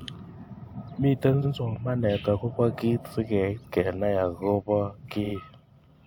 Mitei somanet akobo kiit sikeit kenai akobo ki.